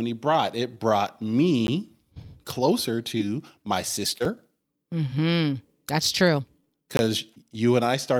brought. It brought me closer to my sister. Hmm. That's true. Because you and I started